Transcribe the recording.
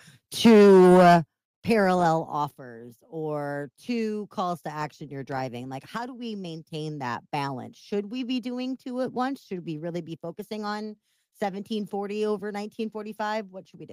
two parallel offers or two calls to action you're driving like how do we maintain that balance should we be doing two at once should we really be focusing on 1740 over 1945? What should we